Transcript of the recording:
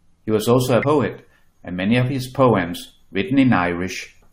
He was also poet and many of his poems, written in Irish,